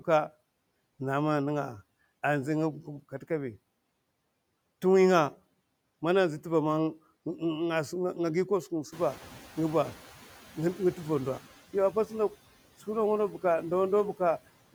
bèka dama n'tɗ wi nga andzi ka tèva man nga gi kosuk nga, nga zɗka tèva ndo, yawa apatsna ndawa ndawa bɗka